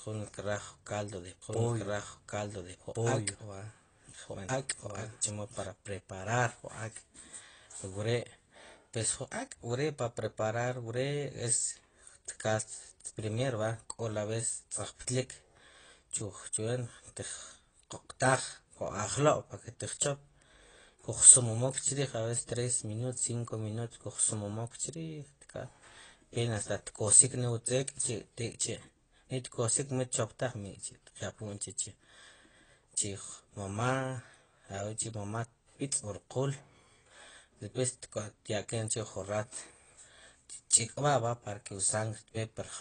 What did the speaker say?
jun kraj caldo de pollo ju ak' va bueno, chomo para preparar ju ak' we', pues ju ak' we' para preparar wer' es tkal, primer va ko' a veces tzakplitk chuj won, tiq qoqtaj jo alob' para qué tuq chop chuj sumomoq chrij a veces tres minutos, cinco minutos cuj sumomok chrij tkaal pena hasta tkosikne wu tzek' tek' çhi', mit kosik mit choptaj mik'chi', tyaponk'ch' chi' chu mamá, arek'chi' mamá tb'itz' wur qul, después taya'ken k'chi jun rato tch'ikb'a va parque wu sangre tpee pur